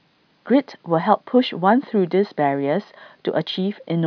grit will help push one through these barriers to achieve